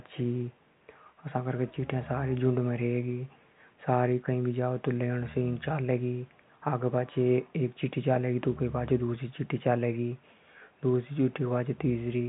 रेवे। सारी कई भी जावे तो झुंड में जावे। एक चींटी आगे जा तो सारी ऊके पाछे